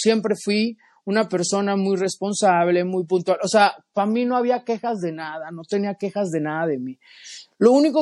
siempre fui una persona muy responsable, muy puntual. O sea, para mí no había quejas de nada, no tenía quejas de nada de mí. Lo único